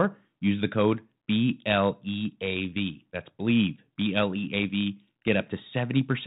or use the code B-L-E-A-V. That's Bleav, B-L-E-A-V. Get up to 70%